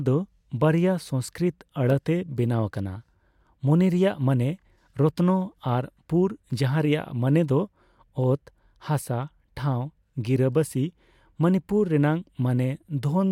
ᱫᱚ ᱵᱟᱨᱭᱟ ᱥᱚᱝᱥᱠᱨᱤᱛ ᱟᱹᱲᱟᱹ ᱛᱮ ᱵᱮᱱᱟᱣ ᱟᱠᱟᱱᱟ 'ᱢᱚᱱᱤ' ᱨᱮᱭᱟᱜ ᱢᱟᱱᱮ ᱨᱚᱛᱱᱚ ᱟᱨ 'ᱯᱩᱨ', ᱡᱟᱦᱟᱸ ᱨᱮᱭᱟᱜ ᱢᱟᱱᱮ ᱚᱛ ᱦᱟᱥᱟ/ᱴᱷᱟᱣ/ᱜᱤᱨᱟᱹᱵᱟᱥᱤ, ᱢᱚᱱᱤᱯᱩᱨ ᱨᱮᱱᱟᱜ ᱢᱟᱱᱮ ᱫᱷᱚᱱ